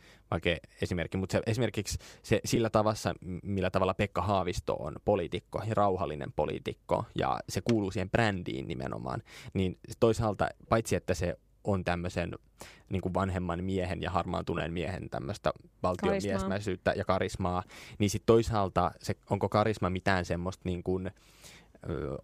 vaikea esimerkki, mutta se, esimerkiksi se, sillä tavassa, millä tavalla Pekka Haavisto on poliitikko ja rauhallinen poliitikko, ja se kuuluu siihen brändiin nimenomaan, niin toisaalta paitsi, että se on tämmöisen niin kuin vanhemman miehen ja harmaantuneen miehen tämmöistä valtionmiesmäisyyttä ja karismaa, niin sitten toisaalta se, onko karisma mitään semmoista niin kuin, äh,